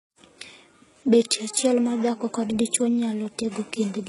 Betie achiel mar dhako kod dichwo nyalo tego kindgi.